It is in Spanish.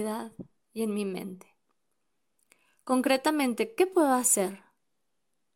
realidad y en mi mente. Concretamente, ¿qué puedo hacer?